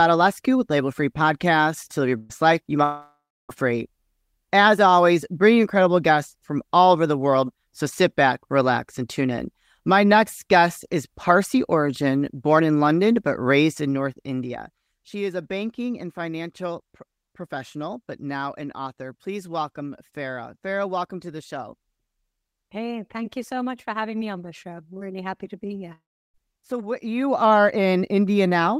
Radulescu with Label Free Podcast. To live your best life, you must free. As always, bring incredible guests from all over the world. So sit back, relax, and tune in. My next guest is Parsi origin, born in London but raised in North India. She is a banking and financial pr- professional, but now an author. Please welcome Farah. Farah, welcome to the show. Hey, thank you so much for having me on the show. I'm really happy to be here. So what, you are in India now?